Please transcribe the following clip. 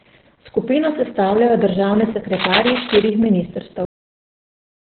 Skupino sestavljajo državni sekretarji štirih ministrstev.